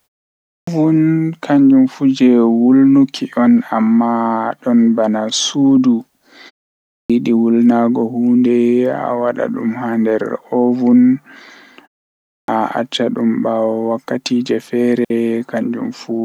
Ovin o waɗa naŋŋude fiyaangu sabu rewɓe laawol sabu ngal. laawol ngal o waɗa rewɓe hoore njamaaji, e hoore ngal, rewɓe rewɓe sabu fiyaangu. Ko ovin ngal laawol fiyaangu, ɗum seɗɗa e rewɓe fiyaangu sabu